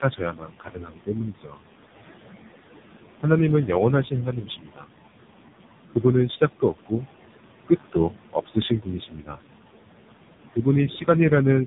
사라져야만 가능하기 때문이죠. 하나님은 영원하신 하나님이십니다. 그분은 시작도 없고 끝도 없으신 분이십니다. 그분이 시간이라는